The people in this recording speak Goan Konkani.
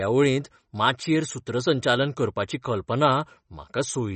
कार्यावळींत माचयेर सूत्रसंचालन करपाची कल्पना म्हाका सोयीची